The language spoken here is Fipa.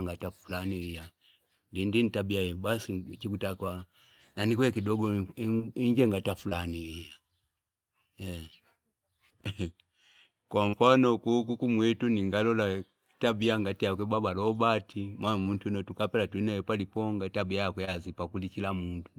ngati fulani wiya ngindi ni tabia iya basi nani kwene kidogo inie ngati fulani, wiya kwa mfano kukwa ku mwitu ningalola tabia ngati yakwe baba robati muntu uno takapela tuli palipanga tabia yazipa kuli chili muntu